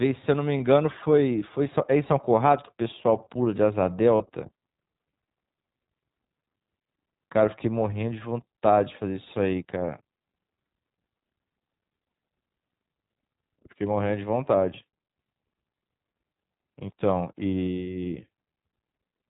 vez, se eu não me engano, foi, foi em São- é em São Corrado que o pessoal pula de asa delta. Cara, eu fiquei morrendo de vontade de fazer isso aí, cara. Fiquei morrendo de vontade. Então, e.